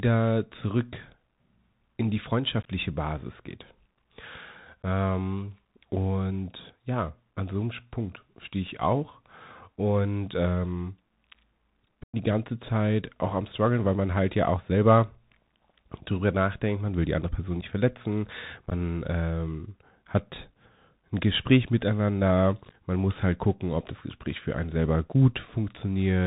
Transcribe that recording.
wieder zurück in die freundschaftliche Basis geht. Ähm, und ja, an so einem Punkt stehe ich auch und ähm, die ganze Zeit auch am struggeln, weil man halt ja auch selber drüber nachdenkt, man will die andere Person nicht verletzen, man ähm, hat ein Gespräch miteinander. Man muss halt gucken, ob das Gespräch für einen selber gut funktioniert